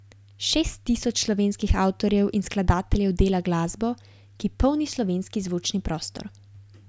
Šest tisoč slovenskih avtorjev in skladateljev dela glasbo, ki polni slovenski zvočni prostor.